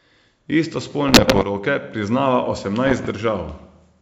Istospolne poroke priznava osemnajst držav.